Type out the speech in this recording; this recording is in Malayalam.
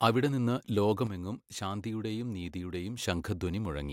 അവിടെ നിന്ന് ലോകമെങ്ങും ശാന്തിയുടെയും നീതിയുടേയും ശംഖധ്വനി മുഴങ്ങി.